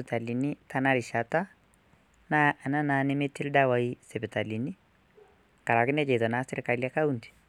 sipitalini tena rishata naa ena naa nemetii irdawaii sipitalini ng'araki netu eicho naa sirkali ekaunti,